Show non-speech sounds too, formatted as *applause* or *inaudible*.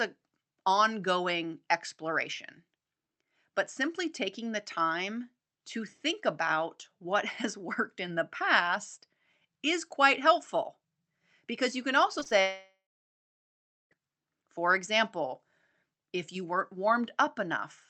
an ongoing exploration, but simply taking the time to think about what *laughs* has worked in the past is quite helpful because you can also say, For example, if you weren't warmed up enough,